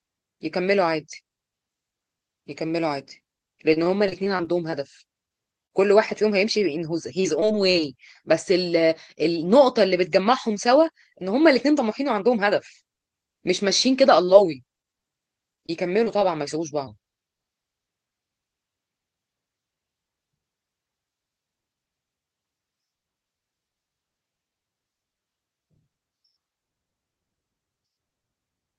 يكملوا عادي يكملوا عادي لان هما الاتنين عندهم هدف كل واحد فيهم هيمشي in his his own way بس ال... النقطة اللي بتجمعهم سوا ان هما الاتنين طموحين وعندهم هدف مش ماشيين كده اللهوي يكملوا طبعا ما يسيبوش بعض